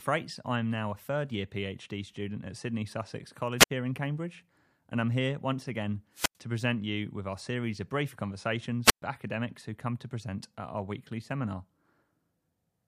Freites. I'm now a third year PhD student at Sydney Sussex College here in Cambridge, and I'm here once again to present you with our series of brief conversations with academics who come to present at our weekly seminar.